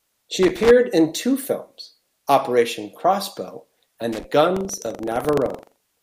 She appeared in two films: "Operation Crossbow" and "The Guns of Navarone".